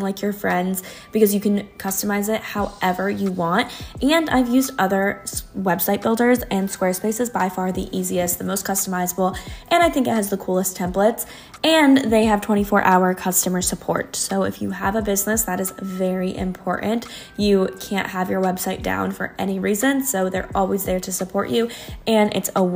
like your friends because you can customize it however you want. And I've used other website builders, and Squarespace is by far the easiest, the most customizable, and I think it has the coolest templates and they have 24 hour customer support. So if you have a business, that is very important. You can't have your website down for any reason, so they're always there to support you, and it's